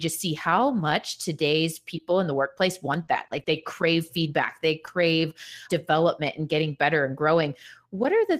just see how much today's people in the workplace want that. Like they crave feedback. They crave development and getting better and growing what are the